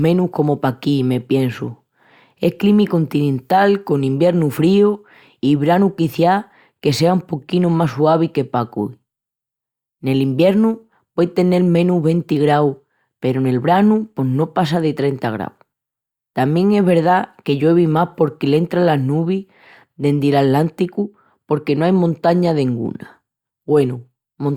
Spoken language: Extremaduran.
menus comu paquí, me piensu... Es climi continental con iviernu fríu i branu quiciás que sea un poquinu más suavi que paqu. Nel iviernu puei tenel menus venti graus peru nel branu pos no passa de trenta graus. Tamién es verdá que lluevi más porque l'entran las nubis dendi l'Atlánticu porque no ai montaña denguna. Gúenu,